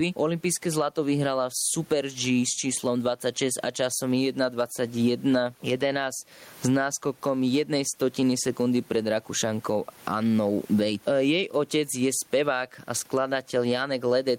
Olympijské zlato vyhrala v Super G s číslom 26 a časom 1.21.11 s náskokom jednej stotiny sekundy pred Rakušankou Annou Wade. Jej otec je spevák a skladateľ Janek